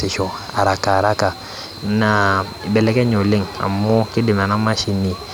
harakaharaka na ibelekenye oleng amu kidim enamashini